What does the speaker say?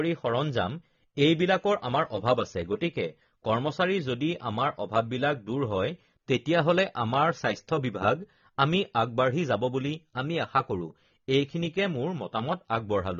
সাৰঞ্জাম এইবিলাকৰ আমাৰ অভাৱ আছে গতিকে কৰ্মচাৰী যদি আমাৰ অভাৱবিলাক দূৰ হয় তেতিয়াহ'লে আমাৰ স্বাস্থ্যবিভাগ আমি আগবাঢ়ি যাব বুলি আমি আশা কৰোঁ এইখিনিকে মোৰ মতামত আগবঢ়ালোঁ